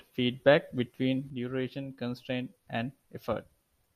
feedback between duration constraints and effort.